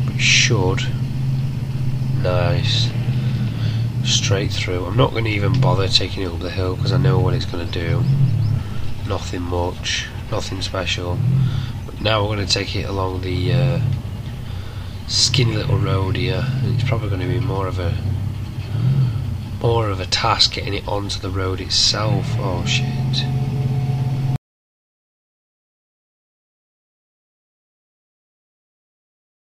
it should nice straight through I'm not going to even bother taking it up the hill because I know what it's going to do nothing much nothing special but now we're going to take it along the uh, skinny little road here it's probably going to be more of a more of a task getting it onto the road itself oh shit